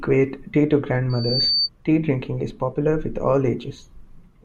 equate tea to grandmothers, tea drinking is popular with all ages.